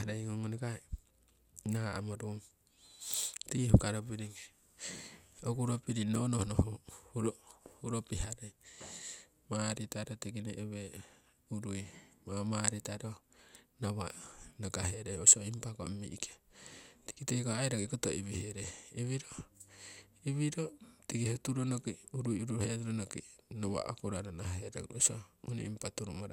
naharei ngung ngoni kai namorung tii huka ropiring, okuropi riing nonohno huro piharei maritaro tiki ne'wee urui mamaritaro nawa' nakahere oso impa kong mi'kee tiki teko aii roki koto iwihere iwiro tiki ho turonoki urui uruheronoki nawa' okuraro nahaherong oso ngoni impa turumarake.